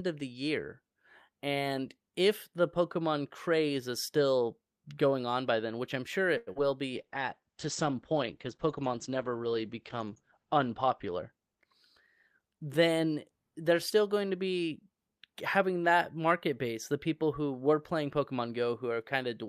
of the year. And if the Pokemon craze is still going on by then, which I'm sure it will be at to some point because Pokemon's never really become unpopular, then they're still going to be having that market base, the people who were playing Pokemon Go who are kind of